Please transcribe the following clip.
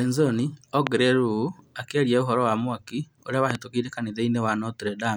Lorenzoni ongereire ũũ akĩaria ũhoro wa mwaki ũrĩa wahĩtũkire kanitha-inĩ wa Notre-Dame